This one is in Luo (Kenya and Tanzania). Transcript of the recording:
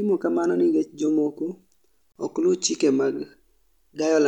kamano nikech jomoko okluu chike mag gayo